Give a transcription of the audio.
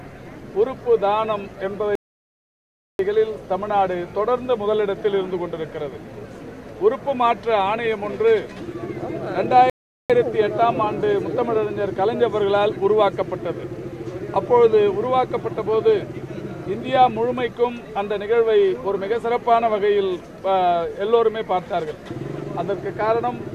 உறுப்பு தானம் என்பவைகளில் தமிழ்நாடு தொடர்ந்து முதலிடத்தில் இருந்து கொண்டிருக்கிறது உறுப்பு மாற்ற ஆணையம் ஒன்று ரெண்டாயிரத்தி எட்டாம் ஆண்டு முத்தமிழறிஞர் கலைஞர்களால் உருவாக்கப்பட்டது அப்பொழுது உருவாக்கப்பட்ட போது இந்தியா முழுமைக்கும் அந்த நிகழ்வை ஒரு மிக சிறப்பான வகையில் எல்லோருமே பார்த்தார்கள் அதற்கு காரணம்